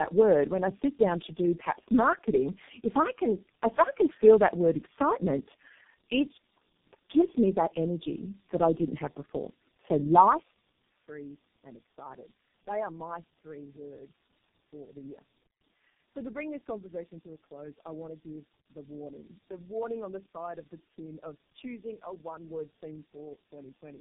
that word, when I sit down to do perhaps marketing, if I can if I can feel that word excitement, it gives me that energy that I didn't have before. So, light, free, and excited. They are my three words for the year. So, to bring this conversation to a close, I want to give the warning the warning on the side of the tin of choosing a one word theme for 2020.